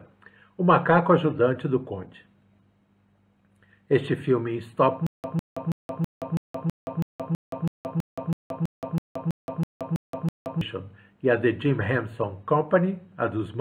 o macaco ajudante do Conde. Este filme em stop Animation e a The Jim Henson Company, a dos